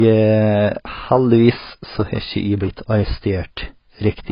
heldigvis så har ikke jeg blitt arrestert riktig